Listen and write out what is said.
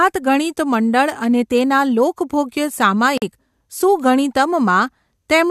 ગણિત મંડળ અને તેના લોકભોગ્ય સામયિક સુગણિતમ્ માં તેમણે